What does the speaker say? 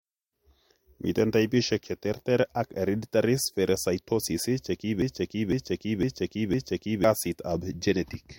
Miten taipisiek cheterter ab hereditary spherocytosis chekibestos kasit ab genetic